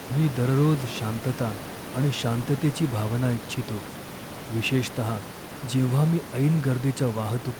मी दररोज शांतता आणि शांततेची भावना इच्छितो, विशेषतः जेव्हा मी ऐन गर्दीच्या वाहतुकीतून